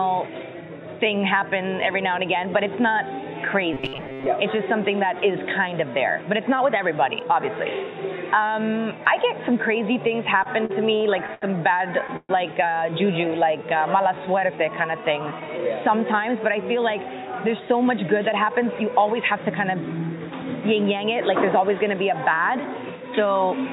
thing happen every now and again, but it's not crazy. Yeah. It's just something that is kind of there, but it's not with everybody, obviously. Um, I get some crazy things happen to me, like some bad, like uh, juju, like uh, mala suerte kind of thing yeah. sometimes, but I feel like there's so much good that happens, you always have to kind of yin yang it. Like there's always going to be a bad. So